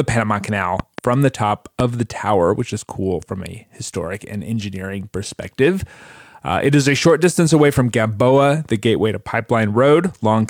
Panama Canal from the top of the tower, which is cool from a historic and engineering perspective. Uh, it is a short distance away from Gamboa, the gateway to Pipeline Road, long